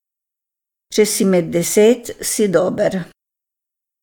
Če si med deset, si dober.